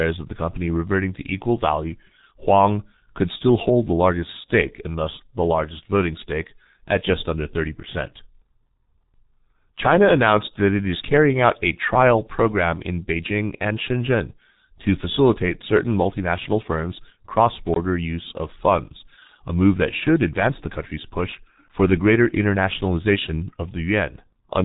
of the company reverting to equal value, Huang could still hold the largest stake and thus the largest voting stake at just under 30%. China announced that it is carrying out a trial program in Beijing and Shenzhen to facilitate certain multinational firms' cross-border use of funds, a move that should advance the country's push for the greater internationalization of the yuan.